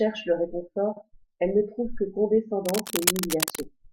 cherche le réconfort, elle ne trouve que condescendance et humiliation.